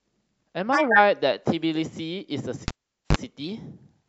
am I right that Tbilisi is a city